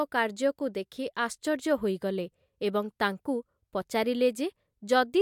କାର୍ଯ୍ୟକୁ ଦେଖି ଆଶ୍ଚର୍ଯ୍ୟ ହୋଇଗଲେ ଏବଂ ତାଙ୍କୁ ପଚାରିଲେ ଯେ ଯଦି